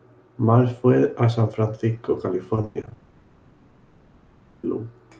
Burns fue a San Francisco, California, Winslow.